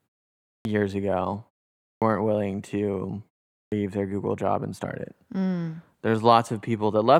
years ago. They weren't willing to leave their Google job and start it. Mm. There's lots of people that left